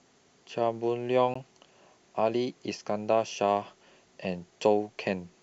Chia Boon Leong Ali Iskandar Shah and Zhou Can